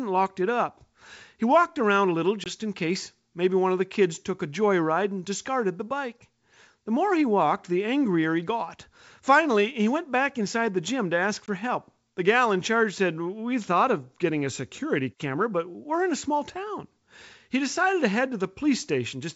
locked it up. He walked around a little just in case. Maybe one of the kids took a joyride and discarded the bike. The more he walked, the angrier he got. Finally, he went back inside the gym to ask for help. The gal in charge said, We thought of getting a security camera, but we're in a small town. He decided to head to the police station just